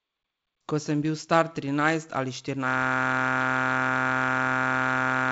Ko sem bil star trinajst ali štirinajst,